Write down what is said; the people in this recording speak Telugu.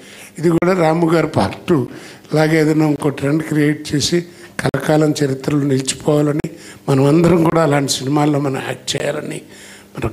ఇది కూడా రాము గారు పార్ట్ టూ ఇలాగే ఏదైనా ఇంకో ట్రెండ్ క్రియేట్ చేసి కలకాలం చరిత్రలో నిలిచిపోవాలని మనం అందరం కూడా అలాంటి సినిమాల్లో మనం యాక్ట్ చేయాలని మరి